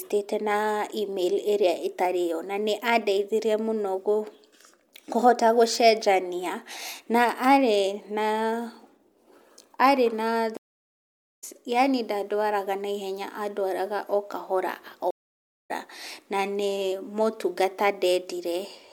na email ĩrĩa ĩtarĩ yo, na nĩ andeithirie mũno gũ kũhota gũcenjania na arĩ na arĩ na yaani ndandwaraga naihenya andwaraga o kahora o na nĩ motungata ndendire,